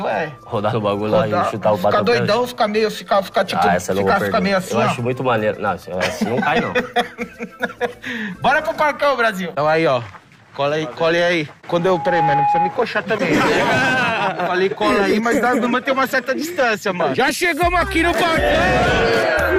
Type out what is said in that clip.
é. Rodar o bagulho rodar, lá e chutar o batão. Ficar doidão, ficar meio. Ficar, ficar tipo. Ah, essa ficar, ficar meio assim. Eu ó. acho muito maneiro. Não, assim não cai não. Bora pro Parcão, Brasil. Então aí, ó. Cola aí, cola aí. Quando eu. Peraí, mas não precisa me coxar também. Falei, cola aí, mas dá pra manter uma certa distância, mano. Já chegamos aqui no Parcão! É,